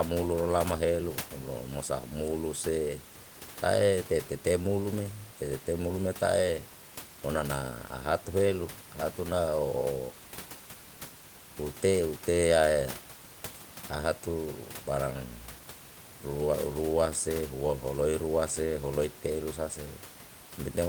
molu olama helu ulo mo sa molu se ae tei tete molu me e tetei molu me ta'e o nana a hatu helu, hatu me ao o ute ute yae a hatu barang rua u rua se hua holoe rua se holoe telu sa se mite